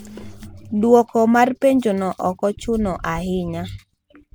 Dwoko mar penjono ok ochuno ahinya.